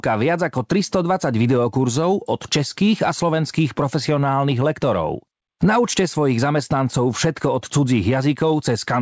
viac ako 320 videokurzov od českých a slovenských profesionálnych lektorov. Naučte svojich zamestnancov všetko od cudzích jazykov cez